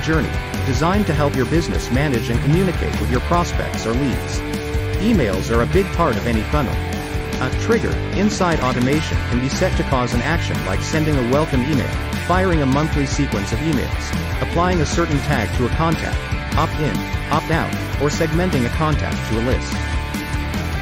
journey designed to help your business manage and communicate with your prospects or leads. Emails are a big part of any funnel. A trigger inside automation can be set to cause an action like sending a welcome email firing a monthly sequence of emails, applying a certain tag to a contact, opt-in, opt-out, or segmenting a contact to a list.